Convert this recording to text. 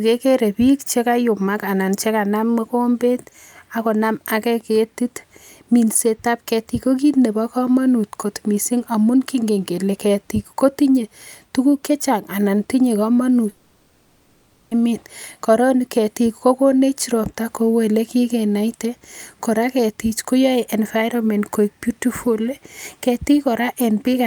kegere biik chekayumak anan chekanam mokomboet ak konaam age keetit. Minsetab keetik ko kit neboo komonut kot missing, amun kingen Kele keetik kotinye tuguk chechang anan tinye komonut emet. Koron keetik kokonech ropta kou elekikenaite, kora keetichu koyoe environment koik beautiful .Keetik kora en biik